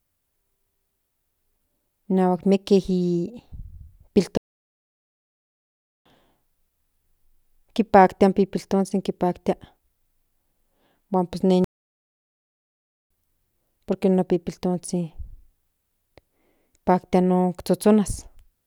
inahuak mieke piltonzhizhin kinpaktia in piltonzhizhin kinpaktia huan ine por que no pipiltonzhin paktia non zhozhonas.